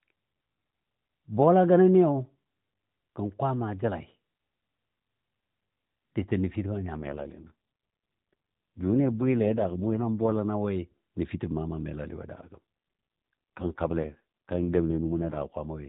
Bola gənɔ nɨyo gən Kwaamma jəlai dɨsɔ nəfitəmɔ a nya melalɨ nən jʊnɨ bwɨlɛ mʊ wo nan bola na wei nəfitəmo maa a nya melalɨ wo daagɔ gəm, kan kablɛ, kan demle nu munɔ a daagɔ Kwaama woi